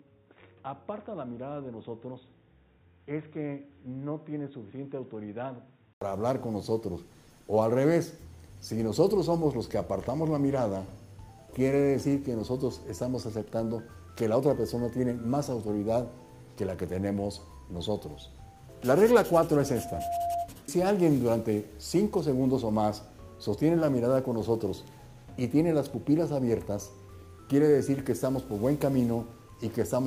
aparta la mirada de nosotros es que no tiene suficiente autoridad para hablar con nosotros. O al revés, si nosotros somos los que apartamos la mirada, quiere decir que nosotros estamos aceptando que la otra persona tiene más autoridad que la que tenemos nosotros. La regla 4 es esta. Si alguien durante 5 segundos o más sostiene la mirada con nosotros y tiene las pupilas abiertas, quiere decir que estamos por buen camino y que estamos